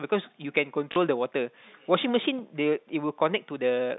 because you can control the water washing machine the it will connect to the